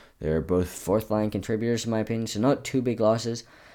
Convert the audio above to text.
They're both fourth line contributors, in my opinion, so not two big losses.